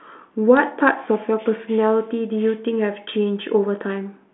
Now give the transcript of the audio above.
what parts of your personality do you think have changed over time